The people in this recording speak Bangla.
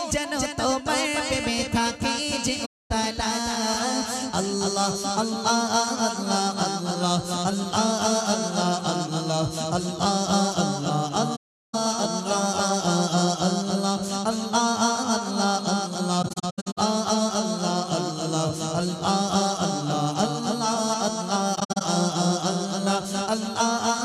Allah Allah Allah Allah uh, uh,